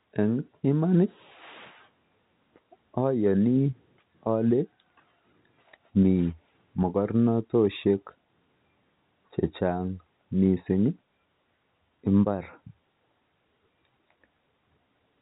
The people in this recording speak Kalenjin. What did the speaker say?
En Imani oyoni ole mi mokornotoshek chechang mising mbar